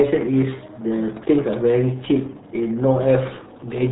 is the things are very cheap they no have gadget